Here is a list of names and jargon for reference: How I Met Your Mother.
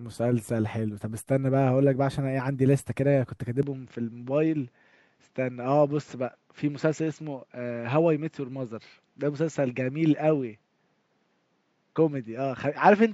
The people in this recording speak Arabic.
مسلسل حلو طب استنى بقى هقول لك بقى عشان انا ايه عندي لستة كده كنت كاتبهم في الموبايل استنى اه بص بقى في مسلسل اسمه هواي اي ميت يور ماذر ده مسلسل جميل قوي كوميدي اه خ... عارف انت